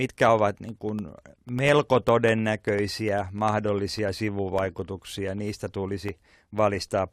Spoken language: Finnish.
mitkä ovat niin kuin melko todennäköisiä mahdollisia sivuvaikutuksia, niistä tulisi valistaa